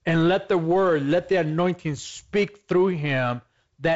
and let the word, let the anointing speak through him that